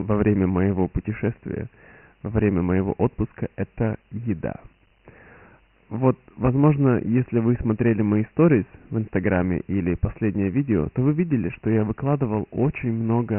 во время моего путешествия, во время моего отпуска, это еда. Вот, возможно, если вы смотрели мои сторис в Инстаграме или последнее видео, то вы видели, что я выкладывал очень много